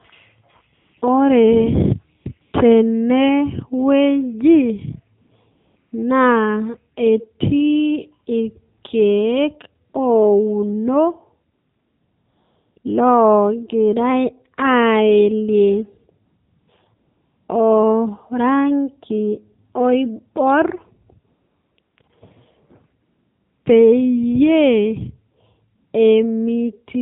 Ore tene wueji naa etii ilkiek ounoo logirai aiele orangi oibuoor peiye emitiiki